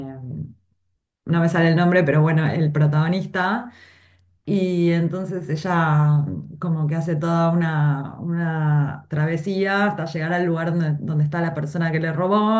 no me sale el nombre, pero bueno, el protagonista. Y entonces ella mm, como que hace toda una, una travesía hasta llegar al lugar donde, donde está la persona que le robó